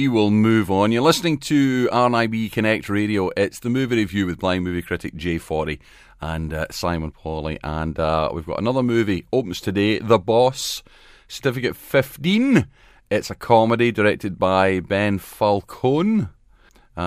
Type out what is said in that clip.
will move on. You're listening to RNIB Connect Radio. It's the movie review with blind movie critic Jay Forry and uh, Simon Pauley. And uh, we've got another movie opens today The Boss, Certificate 15. It's a comedy directed by Ben Falcone